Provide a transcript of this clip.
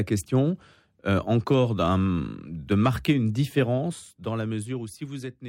question euh, encore de marquer une différence dans la mesure où si vous êtes né